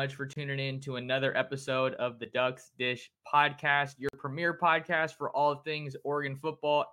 much for tuning in to another episode of the Ducks Dish Podcast, your premier podcast for all things Oregon football